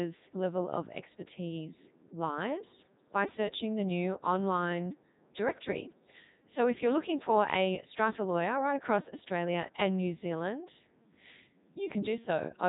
level of expertise lies, by searching the new online directory. So if you're looking for a strata lawyer right across Australia and New Zealand, you can do so